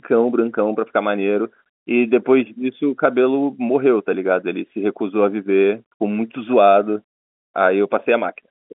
brancão, brancão, pra ficar maneiro. E depois disso, o cabelo morreu, tá ligado? Ele se recusou a viver, ficou muito zoado. Aí eu passei a máquina.